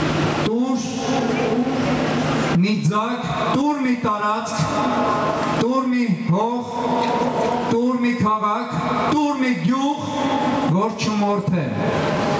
տուր մի ձակ, տուր մի տարածք, տուր մի հող, տուր մի քաղաք, տուր մի գյուղ, որ չմորթ է։